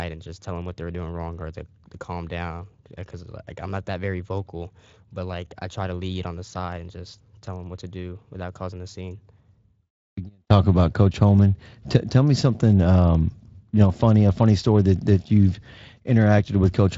and just tell them what they were doing wrong or to, to calm down because like I'm not that very vocal, but like I try to lead on the side and just tell them what to do without causing a scene. Talk about Coach Holman. T- tell me something, um, you know, funny a funny story that that you've interacted with Coach